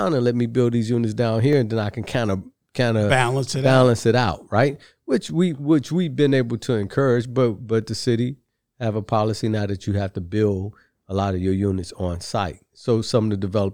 and let me build these units down here, and then I can kind of kind of balance it balance out. it out, right? Which we which we've been able to encourage, but but the city have a policy now that you have to build a lot of your units on site. So some of the developers